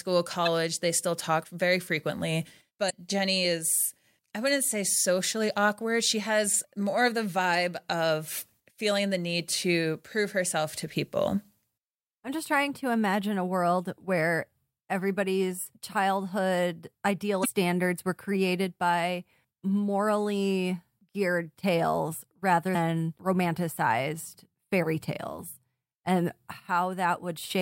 school, college. They still talk very frequently. But Jenny is I wouldn't say socially awkward. She has more of the vibe of feeling the need to prove herself to people. I'm just trying to imagine a world where everybody's childhood idealistic standards were created by morally geared tales rather than romanticized fairy tales and how that would